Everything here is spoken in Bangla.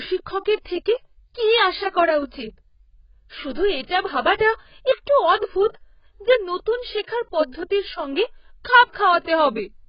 প্রশিক্ষকের থেকে কী আশা করা উচিত। শুধু এটা ভাবাটা একটু অদ্ভুত যে নতুন শেখার পদ্ধতির সঙ্গে খাপ খাওয়াতে হবে!